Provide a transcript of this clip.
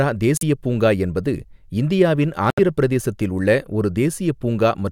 தேசியப் பூங்கா என்பது இந்தியாவின் ஆந்திரப் பிரதேசத்தில் உள்ள ஒரு தேசியப் பூங்கா